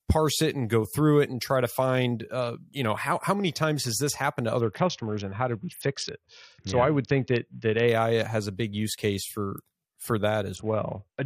parse it and go through it and try to find, uh, you know, how, how many times has this happened to other customers and how did we fix it? So I would think that that AI has a big use case for for that as well. Uh,